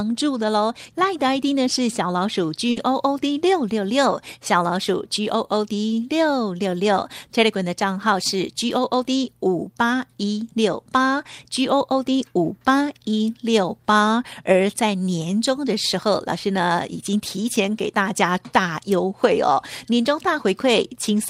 助的喽。的 ID 呢是小老鼠 G O O D 六六六，小老鼠 G O O D 六六六。c h a e g r a m 的账号是 G O O D 五八一六八，G O O D 五八一六八。而在年终的时候，老师呢已经提前给大家大优惠哦，年终大回馈，轻